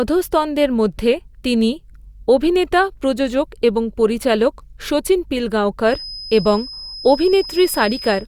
অধস্তনদের মধ্যে তিনি অভিনেতা, প্রযোজক এবং পরিচালক শচীন পিলগাঁওকর এবং অভিনেত্রী সারিকার